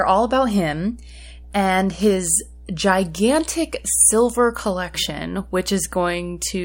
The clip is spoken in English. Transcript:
all about him and his gigantic silver collection, which is going